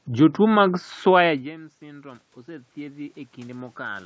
Jotuo mag Swyer James syndrome osethiedhi ekinde mokalo.